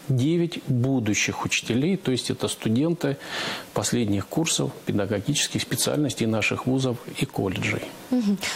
9 будущих учителей, то есть это студенты последних курсов педагогических специальностей наших вузов и колледжей. Угу.